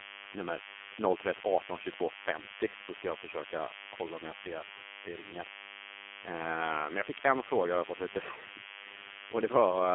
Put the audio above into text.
nummer 031 18 22 50 så ska jag försöka kolla om jag ser att det ringer. Eh, men jag fick en fråga jag har fått hittills. och det var